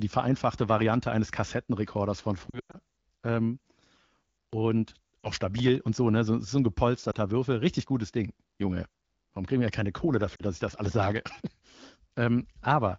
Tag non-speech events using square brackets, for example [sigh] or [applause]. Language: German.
die vereinfachte Variante eines Kassettenrekorders von früher. Ähm, und auch stabil und so, ne? So, so ein gepolsterter Würfel. Richtig gutes Ding, Junge. Warum kriegen wir ja keine Kohle dafür, dass ich das alles sage? [laughs] ähm, aber